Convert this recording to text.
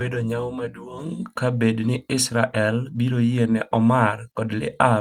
bet nyawo maduong' ka bed ni Israel biro yie ni Omar kod Tlaib